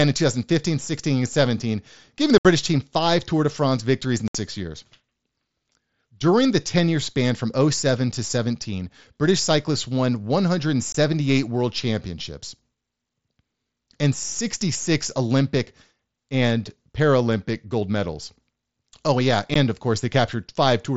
in 2015, 16, and 17, giving the British team five Tour de France victories in six years. During the 10 year span from 07 to 17, British cyclists won 178 world championships and 66 Olympic and Paralympic gold medals. Oh, yeah. And of course, they captured five Tour